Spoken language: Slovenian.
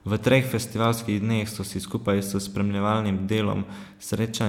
V treh festivalskih dneh so si skupaj s spremljevalnim delom srečanja